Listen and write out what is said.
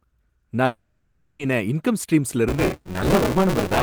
நாங்க பண்ணின இன்கம் ஸ்ட்ரீம்ஸ்ல இருந்து நல்ல வருமானம் வருதா?